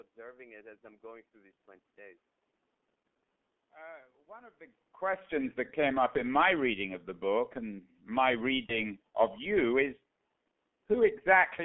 observing it as i'm going through these 20 days uh, one of the questions that came up in my reading of the book and my reading of you is who exactly